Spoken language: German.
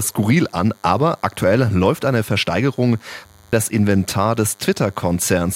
skurril an, aber aktuell läuft eine Versteigerung, bei das Inventar des Twitter-Konzerns